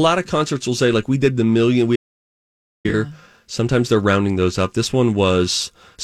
lot of concerts will say like we did the million, we here. Yeah. Sometimes they're rounding those up. This one was